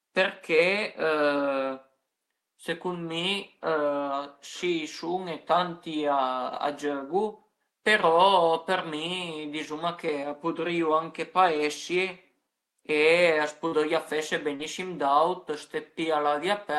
perché secund mi si i sun e tanti a giögu però per mi dizuma che a pudrìu anche pa esie e a s'pudrìa fese benissim anche fe d'aut, ste pi a l'aria